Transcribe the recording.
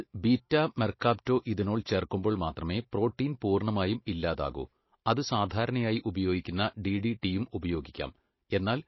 beta mercaptoethanol ചേർക്കുമ്പോൾ മാത്രമേ protein പൂർണ്ണമായും ഇല്ലാതാകൂ അത് സാധാരണയായി ഉപയോഗിക്കുന്ന ഡിടിടിയും ഉപയോഗിക്കാം എന്നാൽ